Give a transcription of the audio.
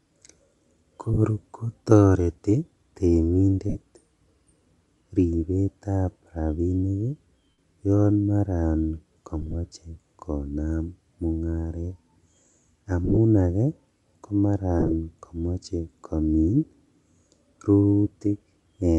Kokor kotoreti temindet ribetab rabinik ii yon komoche konam mungaret amun ake komaran komoche komin rurutik